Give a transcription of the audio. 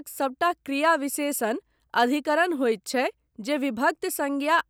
सभटा क्रियाविशेषण 'अधिकरण' होयत छै जे विभक्त संज्ञा